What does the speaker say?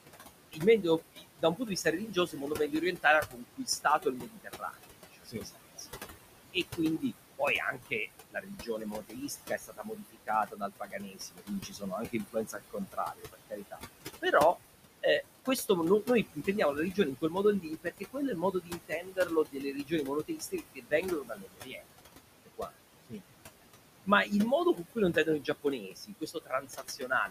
Medio, da un punto di vista religioso, il mondo medio orientale ha conquistato il Mediterraneo in un certo sì. senso. E quindi poi anche la religione monoteistica è stata modificata dal paganesimo, quindi ci sono anche influenze al contrario, per carità. Però eh, questo, no, noi intendiamo la religione in quel modo lì perché quello è il modo di intenderlo delle religioni monoteistiche che vengono dal Medio Oriente, tutte quante. Sì. Ma il modo con cui lo intendono i giapponesi, questo transazionale,